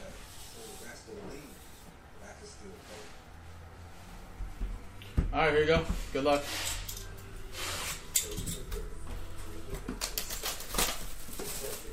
Alright, here you go. Good luck.